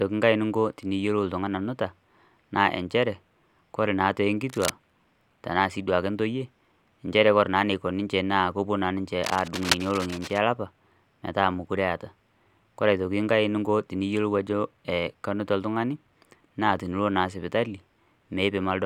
kepuo sii intoyie enaa inkituak adung intiarapa metaa meeta, ore enkae tiniyiolou ajo kenuta naa tinilo naa sipitali, mipima